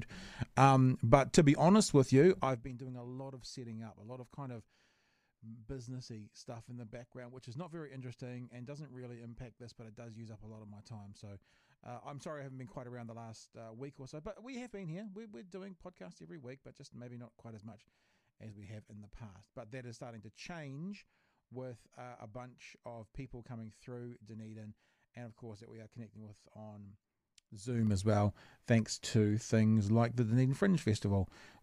Um, but to be honest with you, I've been doing a lot of setting up, a lot of kind of businessy stuff in the background, which is not very interesting and doesn't really impact this, but it does use up a lot of my time. So uh, I'm sorry I haven't been quite around the last uh, week or so, but we have been here. We're, we're doing podcasts every week, but just maybe not quite as much as we have in the past. But that is starting to change with uh, a bunch of people coming through Dunedin, and of course, that we are connecting with on Zoom as well thanks to things like the Dunedin Fringe Festival,